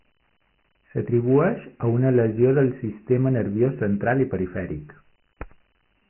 S'atribueix a una lesió del sistema nerviós central i perifèric.